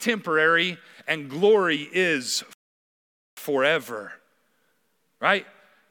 temporary, and glory is forever, right?